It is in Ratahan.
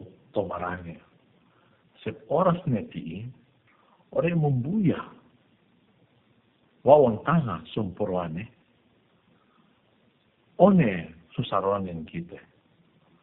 tobarange sep oras ne ti'i ore'mumbuya wawontala sumpurowane one'susarowenne kite